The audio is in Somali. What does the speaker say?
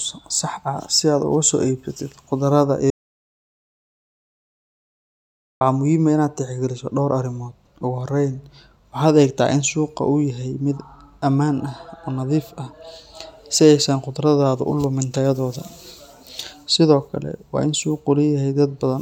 sax ah si aad uga soo iibsatid khudradda iyo waxaa muhiim ah inaad tixgeliso dhowr arrimood. Ugu horreyn, waxaad eegtaa in suuqa uu yahay mid ammaan ah oo nadiif ah, si aysan khudraddaada u lumin tayadooda. Sidoo kale, waa in suuqu leeyahay dad badan